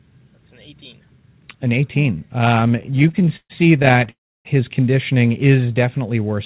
an 18. Um, you can see that his conditioning is definitely worsening.